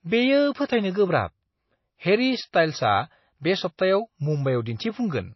बेयो फोथायनो गोब्राब, हेरी स्टाइल्सआ बे सप्तायाव मुम्बाइआव दिन्थिफुंगोन!